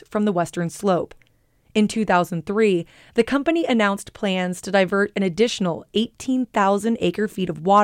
from the western slope. In 2003, the company announced plans to divert an additional 18,000 acre feet of